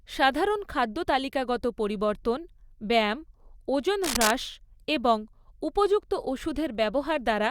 সাধারণত খাদ্যতালিকাগত পরিবর্তন, ব্যায়াম, ওজন হ্রাস এবং উপযুক্ত ওষুধের ব্যবহার দ্বারা